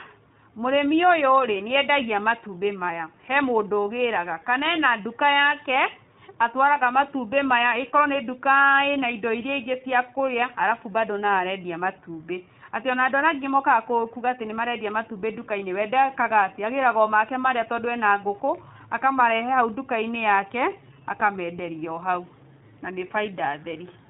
mũrĩmi ũyũ rĩ nĩendagia matumbĩ maya, he mũndũ ũgĩraga, kana ena duka yake atwaraga matumbĩ maya ĩkorwo nĩ duka ĩna indo iria ingĩ cia kũrĩa alafu bado no arendia matumbĩ, atĩ ona andũ arĩa angĩ mokaga kuga nĩmarendia matumbĩ duka-inĩ, we ndekaga atĩ, agĩraga o make marĩa tondũ ena ngũkũ, akamarehe hau duka-inĩ hake akamenderia o hau, na nĩ bainda theri.